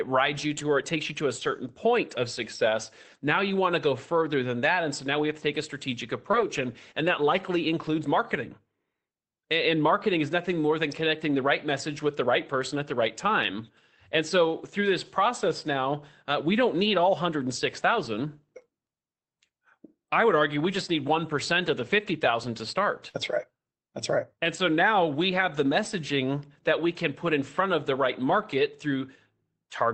rides you to or it takes you to a certain point of success. Now you want to go further than that, and so now we have to take a strategic approach, and and that likely includes marketing. and, and marketing is nothing more than connecting the right message with the right person at the right time. And so through this process now, uh, we don't need all 106,000. I would argue we just need 1% of the 50,000 to start. That's right. That's right. And so now we have the messaging that we can put in front of the right market through targeted